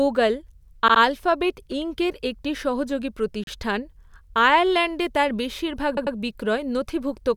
Google, Alphabet ইঙ্কের একটি সহযোগী প্রতিষ্ঠান, আয়ারল্যাণ্ডে তার বেশিরভাগ বিক্রয় নথিভুক্ত